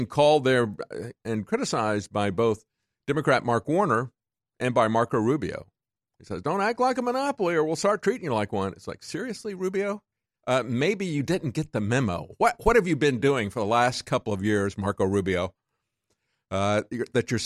called there uh, and criticized by both Democrat Mark Warner and by Marco Rubio. He says, Don't act like a monopoly or we'll start treating you like one. It's like, seriously, Rubio? Uh, maybe you didn't get the memo. What what have you been doing for the last couple of years, Marco Rubio? Uh, that you're